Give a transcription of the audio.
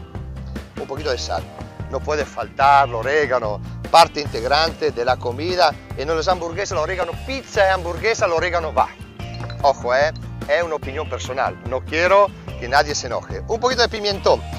un poquito de sal. No puede faltar el orégano, parte integrante de la comida. En las hamburguesas, el orégano, pizza y hamburguesa, el orégano va. Ojo, eh, es una opinión personal. No quiero que nadie se enoje. Un poquito de pimiento,